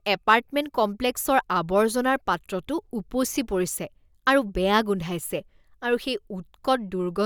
apartment কমপ্লেক্সৰ আৱৰ্জনাৰ পাত্ৰটো উপচি পৰিছে আৰু বেয়া গোন্ধাইছে আৰু সেই উৎকট